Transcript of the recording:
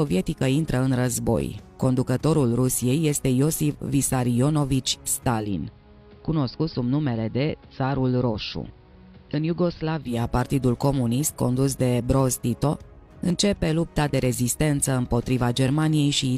Sovietică intră în război. Conducătorul Rusiei este Iosif Visarionovici Stalin, cunoscut sub numele de Țarul Roșu. În Iugoslavia, Partidul Comunist, condus de Broz Tito, începe lupta de rezistență împotriva Germaniei și